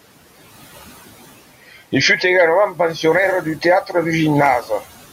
Il fut également pensionnaire du Théâtre du Gymnase.